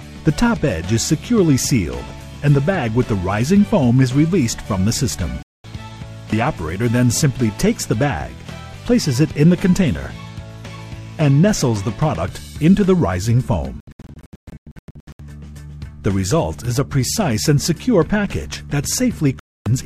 The top edge is securely sealed, and the bag with the rising foam is released from the system. The operator then simply takes the bag, places it in the container, and nestles the product into the rising foam. The result is a precise and secure package that safely cushions